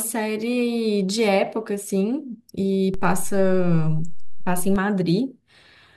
série de época, assim, e passa, passa em Madrid.